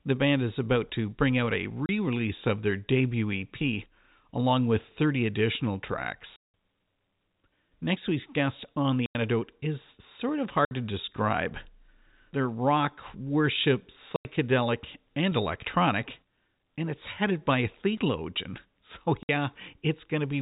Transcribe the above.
The band is about to bring out a re release of their debut EP, along with 30 additional tracks. Next week's guest on The Antidote is sort of hard to describe. They're rock, worship, psychedelic, and electronic, and it's headed by a theologian. So, yeah, it's going to be